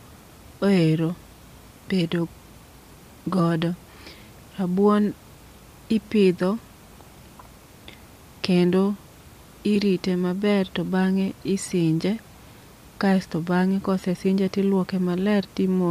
ohero tedo godo, rabuon ipidho kendo irite maber to bang'e isinje to kosesinje to iluoke maber kaeto imoye.